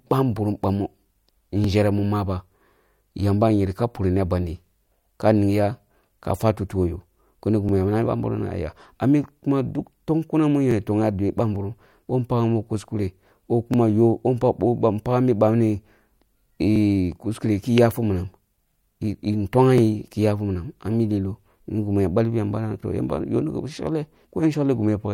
babirim nʒereh mi maba, yamba yereh ka puri yi ah mi bandi ka ning ya ka fwa tutu ko yoh, kini gima ya nabi babirim na aiya, ah mi tong kunam mim ya togha bene babirim, bin pagham woh kuskere ko kuma yoh kuskure ki yafi minam kin togham yi kiyafi minam ah mi liloh kini gìmi ya balbi yamba na toh yamba yoh ni gi shekleh koyen shekleh gimi ya paghe.